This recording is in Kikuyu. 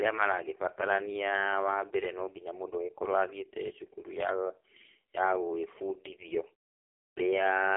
marĩa marakĩbatarania wambere nonginya mũndũ akorwe athiĩte cukuru ya gũgíĩbudithia ũrĩa[uhh]macini